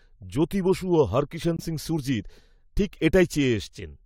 জ্যোতি বসু, ও হরকিষেণ সিংহ সুরজিত ঠিক এটাই চেয়ে এসছেন